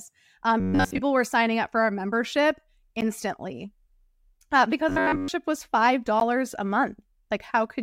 Um, and those people were signing up for our membership instantly uh, because our membership was five dollars a month. Like, how could